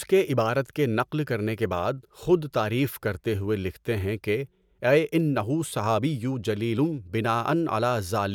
کے عبارت کے نقل کرنے کے بعد خود تعریف کرتے ہوئے لکھتے ہیں کہ "اَیْ اِنَّہُ صَحَابِیٌّ جَلِیْلٌ بِنَاءً عَلیٰ ذَالِک"۔